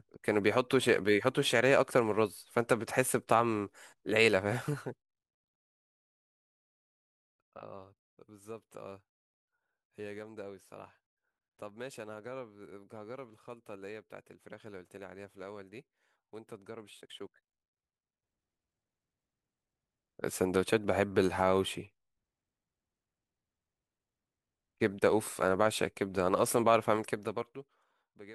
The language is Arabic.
كانوا بيحطوا ش... بيحطوا الشعريه اكتر من الرز فانت بتحس بطعم العيله فاهم اه بالظبط اه هي جامده قوي الصراحه طب ماشي انا هجرب هجرب الخلطه اللي هي بتاعت الفراخ اللي قلت لي عليها في الاول دي وانت تجرب الشكشوك السندوتشات بحب الحواوشي كبدة اوف انا بعشق الكبدة انا اصلا بعرف اعمل كبدة برضو بجيبها